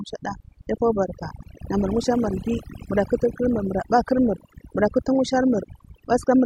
nyashada iju afubarka namur ngusha marghi mura abarkig mur mura akitiri kirmur mura aburi ngushar mur saka mura